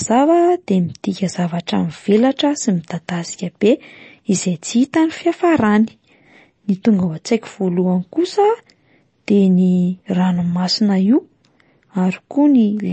mazava de midika zavatra mivelatra sy midadasika be izay tsy hita ny fiafarany, ny tonga ao an-tsaiko voalohany kosa de ny ranomasina io ary koa ny